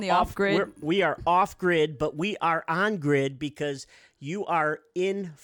the off, grid. We are off grid, but we are on grid because you are in